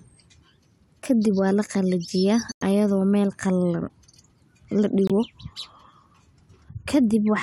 kadib walaqalajiya ayadho mel qalalan ladigo kadib